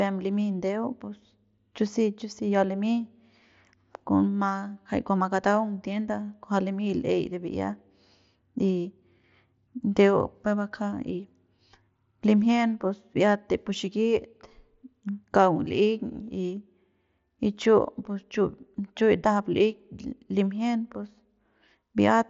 limi ndeu pus chu si ya limy kuma jay kua makataung tienda kujua limy l'ey de bi'ia y ndeu peuk bakja y limjien bi'iat pus pu xikit kaung li'iñ y chu pus chu chu ndajap li'ik limjien pus bi'iat